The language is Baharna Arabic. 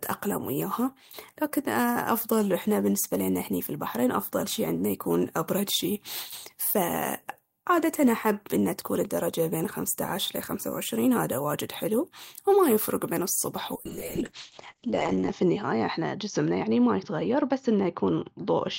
اتاقلم وايها لكن افضل احنا بالنسبة لينا في البحرين، افضل شي عندنا يكون ابرد شي فعادةً احب ان تكون الدرجة بين خمستعش لي خمسة وعشرين، هاذا واجد حلو وما يفرق بين الصبح والليل لأن في النهاية احنا جسمنا يعني ما يتغير بس ان يكون ضوء